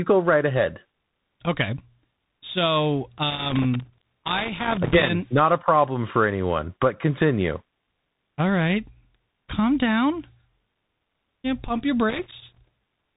go right ahead. Okay. So, um I have Again, been... not a problem for anyone, but continue. All right. Calm down. And pump your brakes.